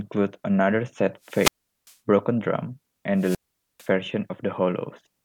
include "Another Sad "Broken Drum," and version of "The Hollows.